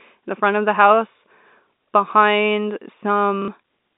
in the front of the house behind some